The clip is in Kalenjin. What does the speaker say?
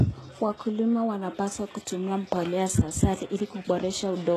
Wakulima wanapaswa kutumia mbolea za asili ili kuboresha udongo.